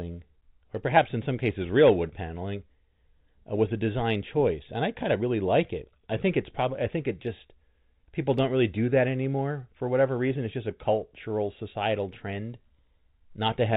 or perhaps in some cases real wood paneling, uh, was a design choice, and I kind of really like it. I think it's probably. I think it just people don't really do that anymore for whatever reason. It's just a cultural societal trend not to